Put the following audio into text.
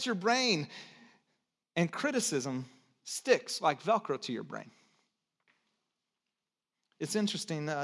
your brain, and criticism sticks like Velcro to your brain. It's interesting. Uh,